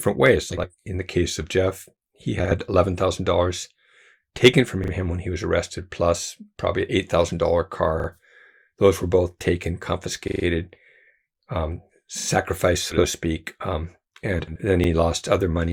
different ways. Like in the case of Jeff, he had $11,000 taken from him when he was arrested, plus probably $8,000 car. Those were both taken, confiscated, um, sacrificed, so to speak. Um, and then he lost other money